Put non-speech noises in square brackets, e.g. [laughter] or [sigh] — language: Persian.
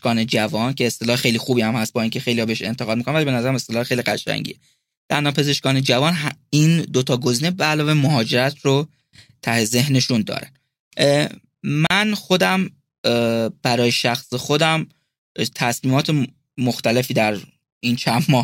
جوان که اصطلاح خیلی خوبی هم هست با اینکه خیلی بهش انتقاد میکنم ولی به نظرم اصطلاح خیلی قشنگیه دندان پزشکان جوان این دوتا گزینه به علاوه مهاجرت رو ته ذهنشون داره من خودم برای شخص خودم تصمیمات مختلفی در این چند [laughs] ماه